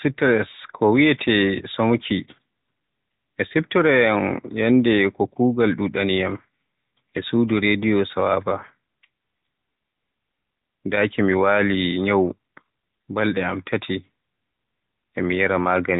stress ko wiyeete "somuuki" e siftoroy yane yannde ko kugaal dudaniyaam e suudu rediyo Sawaba, daaki mi wali nyawu, balde am tati e mi yaara magani